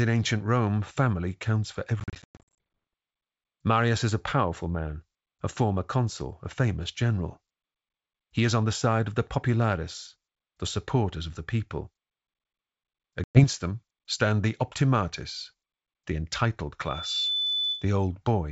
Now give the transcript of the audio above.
in ancient Rome, family counts for everything. Marius is a powerful man, a former consul, a famous general. He is on the side of the populares, the supporters of the people. Against them stand the optimates, the entitled class, the old boy